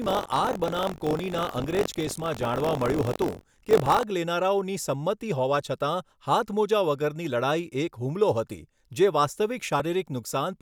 R બનામ કોનીના અંગ્રેજ કેસમાં જાણવા મળ્યું હતું કે ભાગ લેનારાઓની સંમતિ હોવા છતાં, હાથમોજા વગરની લડાઈ એક હુમલો હતી જે વાસ્તવિક શારીરિક નુકસાન